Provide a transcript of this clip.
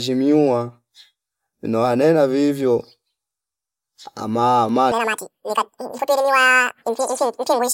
zshimiuwa nowa nena vivyo ama- amanena mati nika pmwu twilu miwaa impi- impi- mpingwi